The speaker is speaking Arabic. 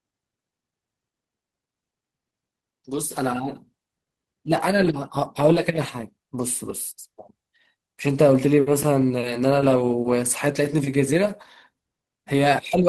فبص أنا لا انا اللي ه- هقول لك انا حاجه بص بص مش انت قلت لي مثلا ان انا لو صحيت لقيتني في جزيره هي حلوه